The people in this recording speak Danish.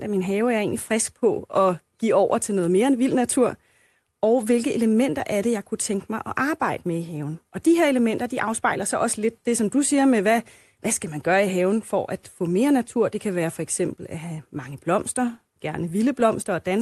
af min have er egentlig frisk på at give over til noget mere end vild natur, og hvilke elementer er det, jeg kunne tænke mig at arbejde med i haven. Og de her elementer, de afspejler så også lidt det, som du siger med, hvad, hvad skal man gøre i haven for at få mere natur? Det kan være for eksempel at have mange blomster, gerne vilde blomster og danske